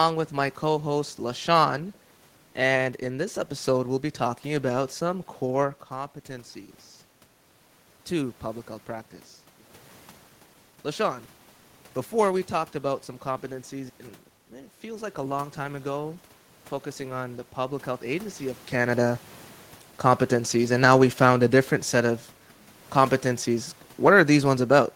with my co host, Leshawn. And in this episode, we'll be talking about some core competencies to public health practice. Leshawn, before we talked about some competencies, and it feels like a long time ago, focusing on the Public Health Agency of Canada competencies, and now we found a different set of competencies what are these ones about?